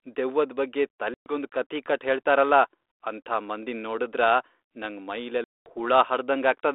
ದೆವ್ವದ್ ಬಗ್ಗೆ ತಲಿಗೊಂದ್ ಕಥಿ ಕಟ್ಟ್ ಹೇಳ್ತಾರಲಾ ಅಂಥ ಮಂದಿನ್ ನೋಡಿದ್ರ ನಂಗ್ ಮೈಲೆಲ್ಲ ಹುಳ ಹರ್ದಂಗ್ ಆಗ್ತದ.